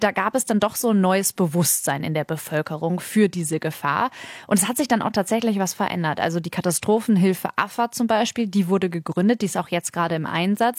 da gab es dann doch so ein neues Bewusstsein in der Bevölkerung für diese Gefahr. Und es hat sich dann auch tatsächlich was verändert. Also die Katastrophenhilfe AFA zum Beispiel, die wurde gegründet, die ist auch jetzt gerade im Einsatz.